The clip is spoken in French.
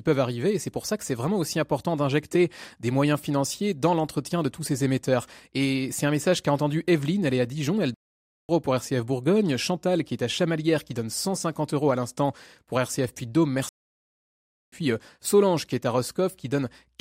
peuvent arriver et c'est pour ça que c'est vraiment aussi important d'injecter des moyens financiers dans l'entretien de tous ces émetteurs. Et c'est un message qu'a entendu Evelyne, elle est à Dijon, elle euros pour RCF Bourgogne, Chantal qui est à Chamalières qui donne 150 euros à l'instant pour RCF Puy-de-Dôme, merci puis euh, Solange qui est à Roscoff qui donne